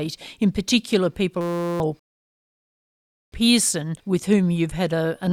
In particular, people Noel Pearson, with whom you've had a, an